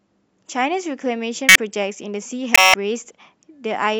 China's reclamation projects in the sea have raised the ire